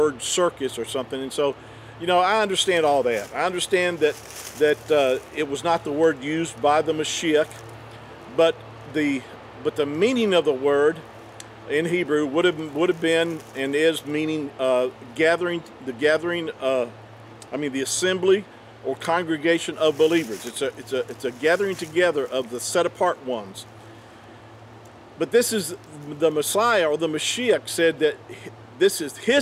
word circus or something. And so, you know, I understand all that. I understand that that uh, it was not the word used by the Mashiach but the but the meaning of the word in Hebrew would have would have been and is meaning uh, gathering the gathering uh, I mean the assembly or congregation of believers it's a it's a it's a gathering together of the set apart ones but this is the Messiah or the Mashiach said that this is his